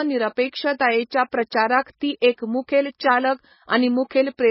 धर्मनिरपेक्षतायेच्या प्रचाराक ती एक मुखेल चालक आनी मुखेल